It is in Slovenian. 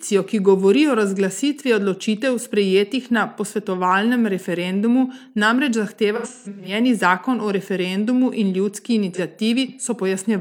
ki govori o razglasitvi odločitev, sprejetih na posvetovalnem referendumu, namreč zahteva spremenjeni zakon o referendumu in ljudski iniciativi, so pojasnjevali.